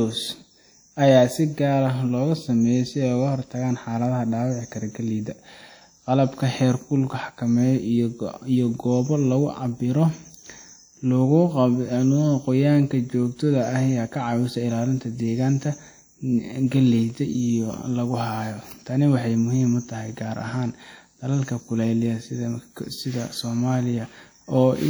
ayaa si gaar ah loogu sameeyay si ay uga hortagaan xaaladaha dhaawici kara galleyda. Qolalka heerkulka la xakameeyo iyo goobo lagu cabbiro qoyaan joogto ah ayaa ka caawiya ilaalinta degganaanta deegaanka galleyda lagu hayo. Tani waxay muhiim u tahay gaar ahaan dalalka kulaylaha sida Soomaaliya oo ay